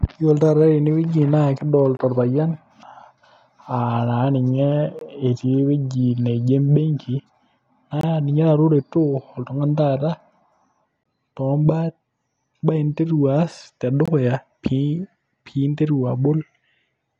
Iyiolo taata tene wueji kidolta orpayian etii ewueji neji embenki naa ninye taata oretoo iltung'anak taata too mbaa ninteru aas te dukuya piinteru abol